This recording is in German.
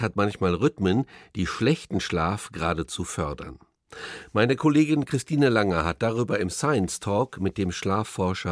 hat manchmal Rhythmen, die schlechten Schlaf geradezu fördern. Meine Kollegin Christine Langer hat darüber im Science Talk mit dem Schlafforscher